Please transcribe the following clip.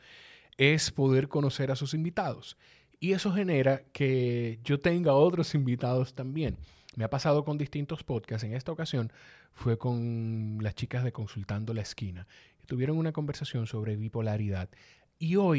es poder conocer a sus invitados. Y eso genera que yo tenga otros invitados también. Me ha pasado con distintos podcasts. En esta ocasión fue con las chicas de Consultando la Esquina. Tuvieron una conversación sobre bipolaridad. Y hoy